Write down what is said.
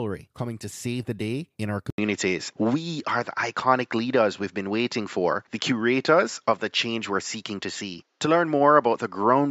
coming to save the day in our communities. We are the iconic leaders we've been waiting for, the curators of the change we're seeking to see. To learn more about the groundbreaking